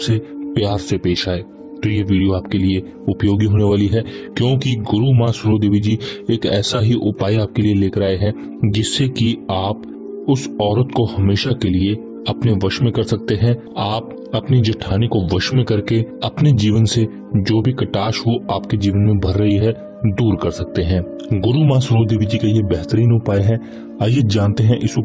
आपसे प्यार से पेश आए तो ये वीडियो आपके लिए उपयोगी होने वाली है क्योंकि गुरु माँ सुरु देवी जी एक ऐसा ही उपाय आपके लिए लेकर आए हैं जिससे कि आप उस औरत को हमेशा के लिए अपने वश में कर सकते हैं आप अपनी जेठानी को वश में करके अपने जीवन से जो भी कटाश वो आपके जीवन में भर रही है दूर कर सकते हैं गुरु माँ सरोज देवी जी का ये बेहतरीन उपाय है आइए जानते हैं इस